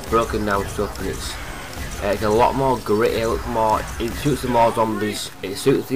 it's broken down stuff, and it's uh, it's a lot more gritty, Look more, it suits the more zombies, it suits